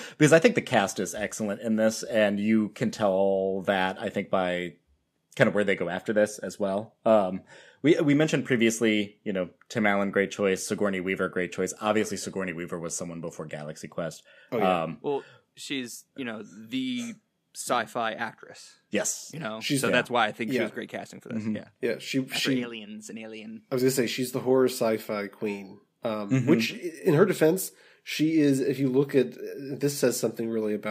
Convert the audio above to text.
because I think the cast is excellent in this, and you can tell that I think by kind of where they go after this as well. Um, we we mentioned previously, you know, Tim Allen, great choice, Sigourney Weaver, great choice. Obviously, Sigourney Weaver was someone before Galaxy Quest. Oh yeah. Um, well, she's you know the sci-fi actress. Yes, you know, she's, so yeah. that's why I think yeah. she was great casting for this. Mm-hmm. Yeah, yeah, she After she aliens an alien. I was gonna say she's the horror sci-fi queen, um, mm-hmm. which in her defense she is if you look at this says something really about